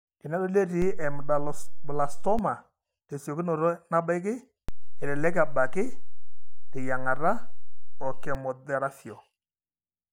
Tenedoli etii emedulloblastoma tesiokinoto nabaiki, elelek ebaki teyieng'ata ochemotherapyo.